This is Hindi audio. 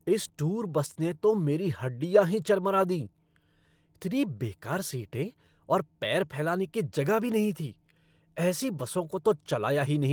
इस टूर बस ने तो मेरी हड्डियाँ ही चरमरा दीं। इतनी बेकार सीटें और पैर फैलाने की जगह भी नहीं थी। ऐसी बसों को तो चलाया ही नहीं